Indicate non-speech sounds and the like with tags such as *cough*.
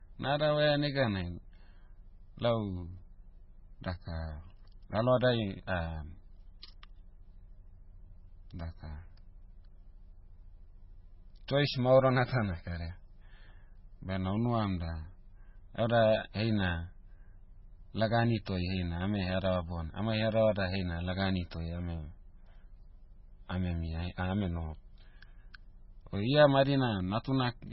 Na adavaia neganai, lau, daka, lalohadai, *hesitation* daka, choice maorona ta nakaraia. Bena unuam da, lauda heina, lagani toi heina ame headava bon amai headava da heina lagani toi ame- ame mia- *hesitation* ame noho. O ia madi na natuna-